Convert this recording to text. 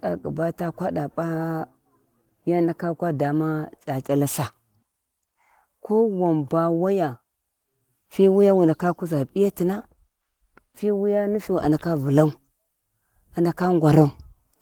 ƙaƙa ba taa kwa yana kwa kwa dama c’ac’alsa, ko wan ba waya viga wu ndaku kuʒa P’iyatina, fiwiya rityu a ndaka Vulau a ndaka ngwarau